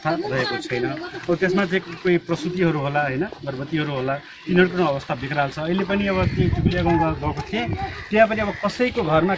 रहेको छैन अब त्यसमा चाहिँ कोही प्रसुतिहरू होला होइन गर्भवतीहरू होला तिनीहरूको अवस्था बिग्राल छ अहिले पनि अब त्यो टुकुलिया गाउँ गएको थिएँ त्यहाँ पनि अब कसैको घरमा